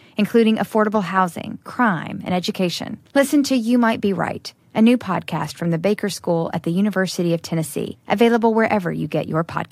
including affordable housing, crime, and education. Listen to You Might Be Right, a new podcast from the Baker School at the University of Tennessee, available wherever you get your